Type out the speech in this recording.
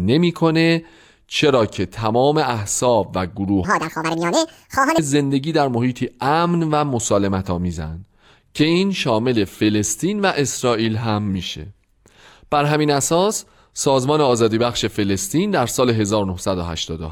نمیکنه چرا که تمام احساب و گروه ها در خاور میانه خواهان زندگی در محیطی امن و مسالمت آمیزن که این شامل فلسطین و اسرائیل هم میشه بر همین اساس سازمان آزادی بخش فلسطین در سال 1988